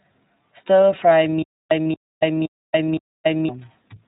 Stir Fry Mee Hometown